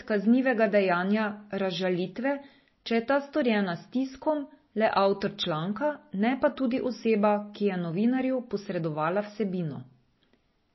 kaznivega dejanja razžalitve, če je ta storjena s tiskom, le avtor članka, ne pa tudi oseba, ki je novinarju posredovala vsebino.